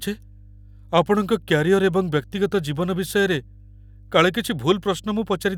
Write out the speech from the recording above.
ଯେ ଆପଣଙ୍କ କ୍ୟାରିୟର ଏବଂ ବ୍ୟକ୍ତିଗତ ଜୀବନ ବିଷୟରେ କାଳେ କିଛି ଭୁଲ୍ ପ୍ରଶ୍ନ ମୁଁ ପଚାରି